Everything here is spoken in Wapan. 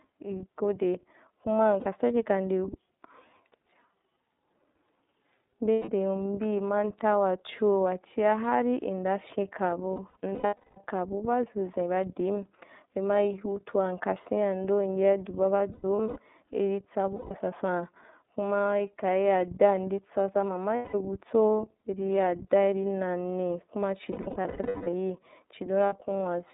igode kuma nka sake ka nde-- be ndem bi manta wachuho wachia hanî nda fyinka bu, ndatsaka bu baa zuzin ba dim bema yi hutua ndi kasen yando ndi yaidu babajom, iritsa bua sansan kuma ikaì ya da ndi tsaza mamanyo butsa irì ya da irî nane kuma chidon kara gayiu chidon ra kuu uwazui